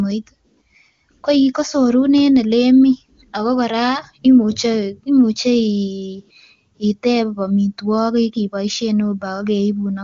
simoit kosorun en elemii ako kora imuche imuche itep amitwogik iboisien uber akeibun